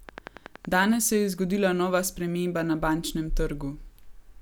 Danes se je zgodila nova sprememba na bančnem trgu.